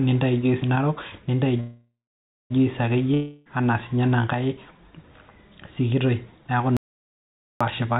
,nintai nintai juice narook, nintai juice ake iyie anaa sii ake ana nkae sikitoi ,naaku kepaashpasha